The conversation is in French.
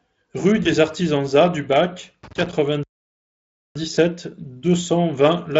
Rue des Artisans-Za du Bac, quatre-vingt-dix-sept, deux cent vingt La